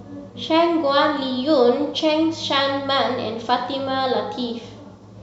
Shangguan Liuyun Cheng Tsang Man and Fatimah Lateef